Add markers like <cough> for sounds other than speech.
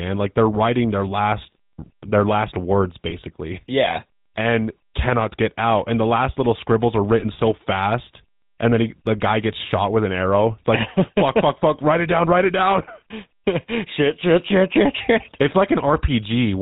man. Like they're writing their last their last words basically. Yeah. And cannot get out. And the last little scribbles are written so fast and then he, the guy gets shot with an arrow. It's like fuck, fuck, fuck. Write it down. Write it down. <laughs> shit, shit, shit, shit, shit. It's like an RPG